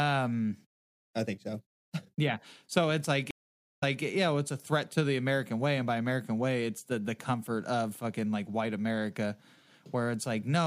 Um, I think so. yeah. So it's like, you know, it's a threat to the American way, and by American way, it's the the comfort of fucking like white America where it's like, no,